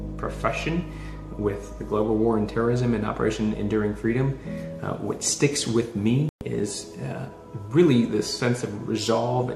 profession with the global war on terrorism and Operation Enduring Freedom. Uh, what sticks with me is uh, really this sense of resolve